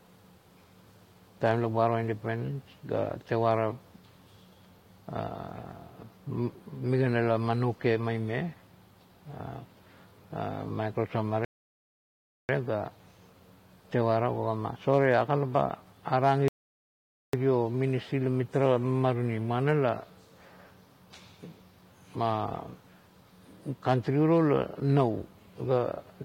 taim la boaro indepedence ga tevara magina la man uke maime michael somare ga tevara ga uguama sori, aga la be arang uro ministri la mitara mamarini, moana la kantri urio la nau ga